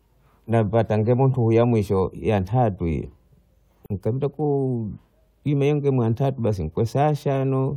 Napata ngemotu ya mwisho ya tatu hiyo nikapita ku- ime ngemo ya tatu nikushashano